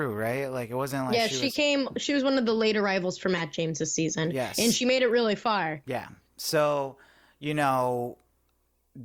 right? Like it wasn't like yeah, she, she was, came. She was one of the late arrivals for Matt James this season. Yes, and she made it really far. Yeah, so you know,